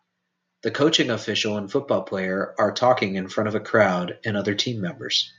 The coaching official and football player are talking in front a crowd and other team members.